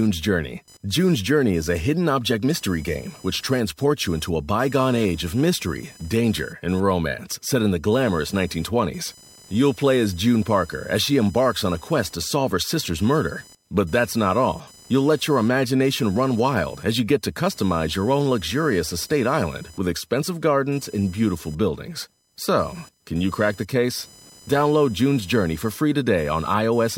Journey. June's Journey is a hidden object mystery game which transports you into a bygone age of mystery, danger, and romance set in the glamorous 1920s. You'll play as June Parker as she embarks on a quest to solve her sister's murder. But that's not all. You'll let your imagination run wild as you get to customize your own luxurious estate island with expensive gardens and beautiful buildings. So, can you crack the case? Download June's Journey for free today on iOS